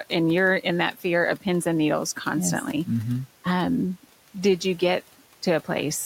and you're in that fear of pins and needles constantly. Yes. Mm-hmm. Um, did you get to a place